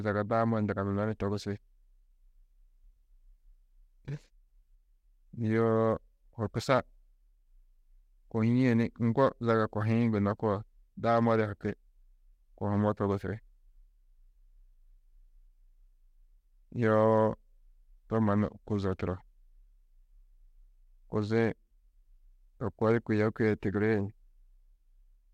zaga daamo nduganunó ni togusi, yoo horkusa kohîe ni ŋgo zaga kohiĩ gunnó koo, daamodi haki kohumó togusi. Yoo to mannu kuzo turo, kuzi-ĩ to koo di kuye, kuye di tigiri ni